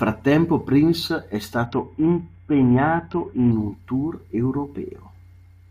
frattempo Prince è stato impegnato in un Tour Europeo.